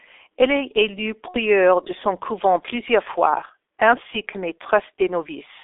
Elle est élue prieure de son couvent plusieurs fois, ainsi que maitresse des novices.